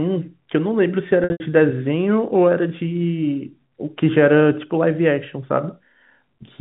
um que eu não lembro se era de desenho ou era de o que já era tipo live action, sabe? Que